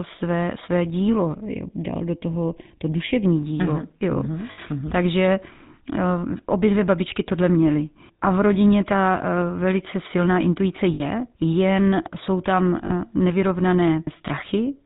své, své dílo, jo, dal do toho to duševní dílo. Uh-huh, jo. Uh-huh, uh-huh. Takže eh, obě dvě babičky tohle měly. A v rodině ta eh, velice silná intuice je, jen jsou tam eh, nevyrovnané strachy,